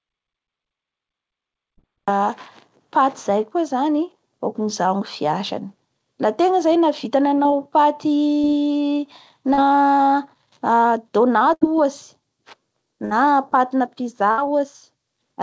da tsy haiko loatsy ny fomba hanzavako anareo anizay, fa ny fahaizako azy moa dafa karazana vy